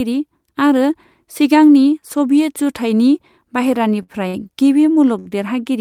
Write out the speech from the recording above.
आरो सिगांनि स'भियेट जुथाइनि बाहेरानिफ्राय गिबि मुलुग देरहागिरि